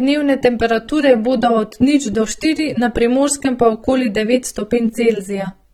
dnevne temperature bodo od nič do štiri, na Primorskem pa okoli devet stopinj Celzija.